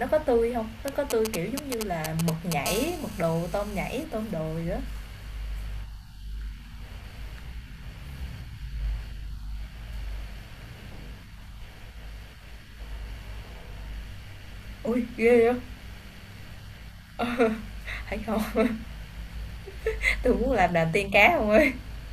có tươi không? Nó có tươi, kiểu, giống như là mực nhảy, mực đồ, tôm nhảy, tôm đồ gì đó? ui ghê vậy? Hay không? Tôi muốn làm đàn tiên cá không ấy.